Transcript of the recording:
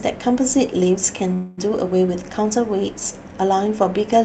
that composite lifts can do away with counterweights allowing for bigger